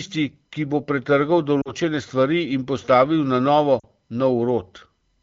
tisti, ki bo pretrgal določene stvari in postavil na novo nov rod.